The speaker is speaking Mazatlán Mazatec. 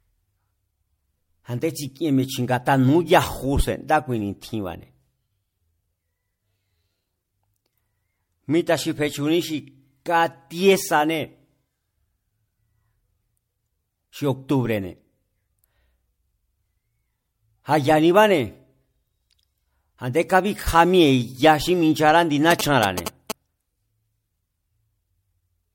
a̱ndé tsi̱kien mi̱e̱ chi̱nga̱ a̱taa̱ núyaju se̱ndá kui ni̱tjinba̱ne̱. Míta xi fechuní xi katíé sanée̱ xi octubre̱ne̱, a̱ ya̱nibáne̱ a̱ndé kabíkja míée̱ ya xí michará ndi náchanra̱ne̱,